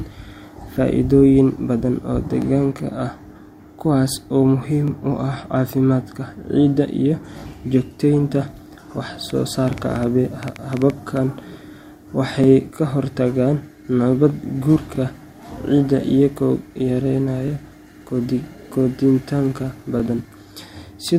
faa’iidooyin badan oo deegaanka ah, kuwaas oo muhiim u ah caafimaadka ciidda iyo joogtaynta wax soo saarka. Hababkan waxay ka hortagaan nabaad guurka ciidda iyagoo yareynaya qoditaanka badan,